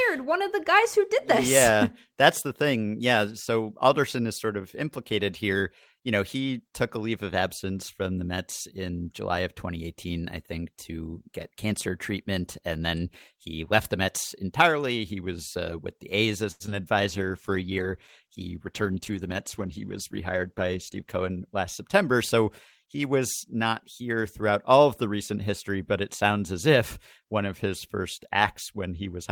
hired one of the guys who did this yeah that's the thing yeah so alderson is sort of implicated here you know, he took a leave of absence from the Mets in July of 2018, I think, to get cancer treatment. And then he left the Mets entirely. He was uh, with the A's as an advisor for a year. He returned to the Mets when he was rehired by Steve Cohen last September. So he was not here throughout all of the recent history, but it sounds as if one of his first acts when he was